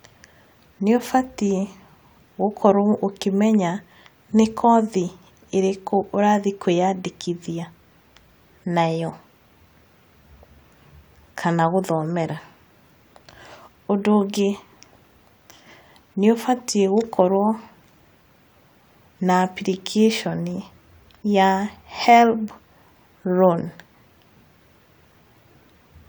nĩ ũbatiĩ gũkorwo ũkĩmenya nĩ kothi ĩrĩkũ ũrathiĩ kwĩandĩkithia nayo kana gũthomera. Ũndũ ũngĩ nĩ ũbatiĩ gũkorwo na application ya HELB loan